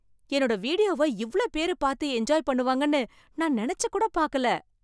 என்னோட வீடியோவை இவ்ளோ பேரு பார்த்து என்ஜாய் பண்ணுவாங்கன்னு நான் நினைச்சு கூட பாக்கல.